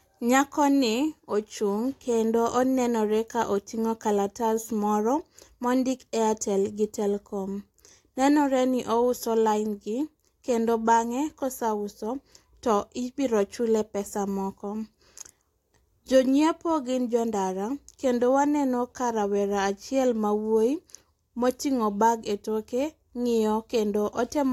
Nyako ni ochung' kendo onenore ka oting'o kalatas moro ma ondik Airtel gi telkom. Nenore ni ouso line gi, kendo bang'e kosauso, to ibiro chule pesa moko. Jonyiepo gin jo ndara, kendo waneno ka rawera achiel ma wuoyi moting'o bag e toke ng'iyo kendo otemo